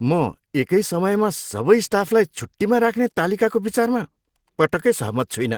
म एकै समयमा सबै स्टाफलाई छुट्टीमा राख्ने तालिकाको विचारमा पटक्कै सहमत छुइनँ।